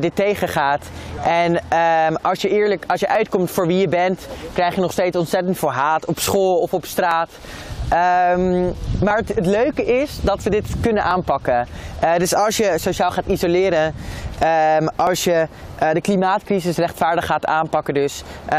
dit tegengaat. En ehm, als je eerlijk, als je uitkomt voor wie je bent, krijg je nog steeds ontzettend veel haat op school of op straat. Ehm, maar het, leuke is dat we dit kunnen aanpakken. dus als je sociaal gaat isoleren, ehm, als je eh, de klimaatcrisis rechtvaardig gaat aanpakken dus. Ehm,